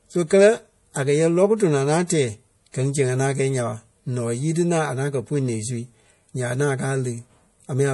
So kɛlɛ a kɛ̀ yɛ lɔku tɔnɔ a ŋaŋ tɛɛ gɛ ni zɛŋ a ŋaŋ kɛi nya ɓa ǹɔɔ nyiti ŋaŋ a ŋaŋ kɛ pui ǹeɣii sui ya ɓé ŋaŋ a kaa lí a mi a